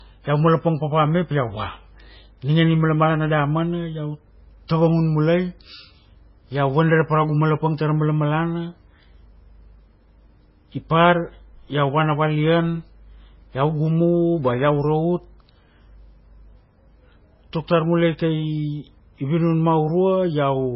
iau malapang papa me pi iau vua, ningene i malmalana damana iau tavangun mulai, iau vaninara pa kaugu malapang tara malmalana, ipar iau vana valian iau gumu ba iau rout, tuktar muleke ivinun ma aurua, iau,